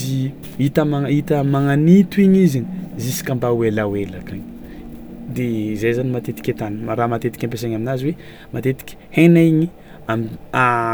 izy hita magn- hita magn'ito igny izy igny ziska mba ho elaela akagny de zay zany matetiky ataony ma raha matetiky ampiasainy aminazy, hoe matetiky hena igny amy